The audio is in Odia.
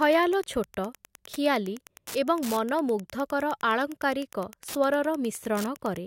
ଖୟାଲ ଛୋଟ, ଖିଆଲୀ ଏବଂ ମନମୁଗ୍ଧକର ଆଳଙ୍କାରିକ ସ୍ଵରର ମିଶ୍ରଣ କରେ ।